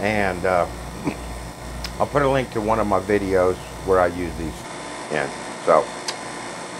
And uh, I'll put a link to one of my videos where I use these in. So,